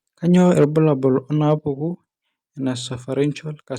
Kainyio irbulabul onaapuku eNasopharyngeal